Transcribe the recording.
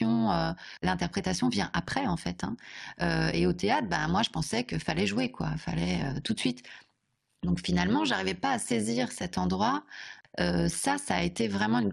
euh, l'interprétation vient après en fait. Hein. Euh, et au théâtre, ben moi je pensais qu'il fallait jouer quoi, fallait tout de suite. Donc finalement, j'arrivais pas à saisir cet endroit. ça, ça a été vraiment une